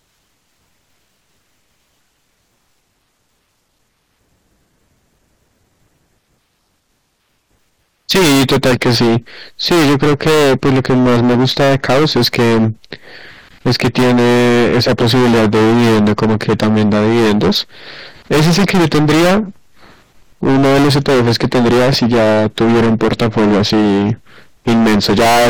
sí, total que sí. Sí, yo creo que pues lo que más me gusta de Caos es que Es que tiene esa posibilidad de dividendo, como que también da dividendos. Ese es el que yo tendría, uno de los ETFs que tendría si ya tuviera un portafolio así inmenso, ya